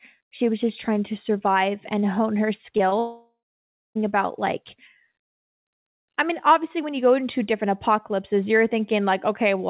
she was just trying to survive and hone her skill about like, I mean, obviously, when you go into different apocalypses, you're thinking like, okay, well,